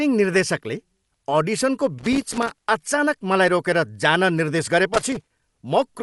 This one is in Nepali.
निर्देशकले अडिसनको बिचमा अचानक मलाई रोकेर जान निर्देश गरेपछि म